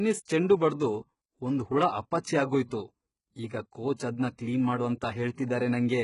Tennis ಚೆಂಡು ಬಡ್ದು ಒಂದ್ ಹುಳ ಅಪ್ಪಚ್ಚಿ ಆಗೋಯ್ತು, ಈಗ ಕೋಚ್ ಅದ್ನ ಕ್ಲೀನ್ ಮಾಡು ಅಂತ ಹೇಳ್ತಿದಾರೆ ನಂಗೆ.